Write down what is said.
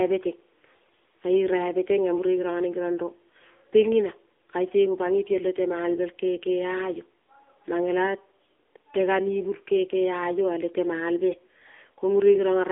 raive teng. Mae raive tengo. Mure geriong aneng geriong rong pengina kai tengo pangoi pialo temalve el keke aio. Mangek tenganivul keke aioa. Le temalvea. Ko mure gerionga